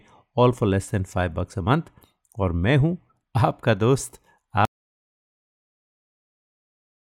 all for less than five bucks a month और मैं हूँ आपका दोस्त